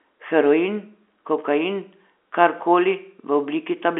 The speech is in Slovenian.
Heroin, kokain, kar koli v obliki